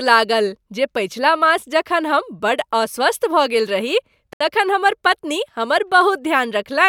लागल जे पछिला मास जखन हम बड़ अस्वस्थ भऽ गेल रही तखन हमर पत्नी हमर बहुत ध्यान रखलनि,